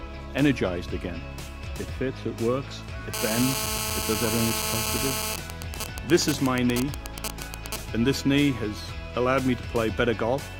energized again. It fits, it works, it bends, it does everything it's supposed to do. This is my knee, and this knee has allowed me to play better golf.